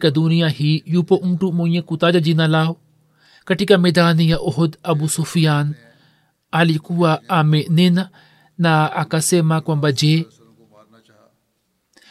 dunia hii yupo mtu mwenye kutaja jina lao katika medani ya ohod abu sufian alikuwa amenena na akasema kwamba je